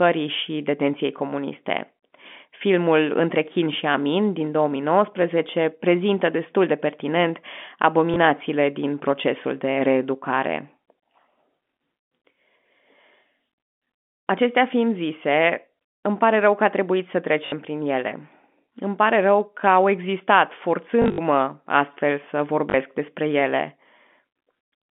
și detenției comuniste. Filmul Între chin și amin din 2019 prezintă destul de pertinent abominațiile din procesul de reeducare. Acestea fiind zise, îmi pare rău că a trebuit să trecem prin ele. Îmi pare rău că au existat, forțându-mă astfel să vorbesc despre ele.